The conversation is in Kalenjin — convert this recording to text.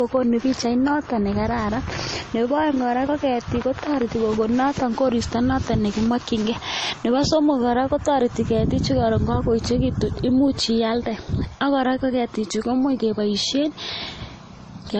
kokonu bichait noton Karan Nebo oeng Kara kotareti koristo nation negimokinkei Nebo somok ko toreti ketik chuton nikoron koechekitun imuch iyalde ak kora ketik chuton koimuch keiboishen